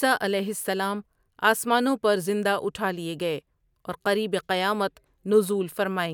عليہ السلام اسمانوں پر زندہ اٹھالۓ گۓ اور قریب قیامت نزول فرمائیں